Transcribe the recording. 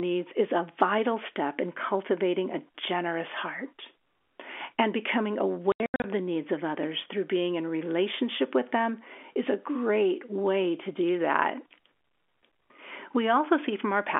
needs is a vital step in cultivating a generous heart and becoming aware of the needs of others through being in relationship with them is a great way to do that. We also see from our